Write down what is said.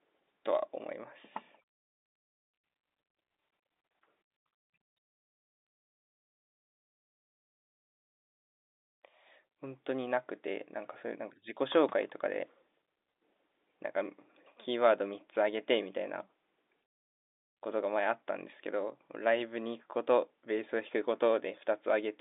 とは思います。本当になくて、なんかそういうなんか自己紹介とかで、なんかキーワード3つあげてみたいなことが前あったんですけど、ライブに行くこと、ベースを弾くことで2つあげて、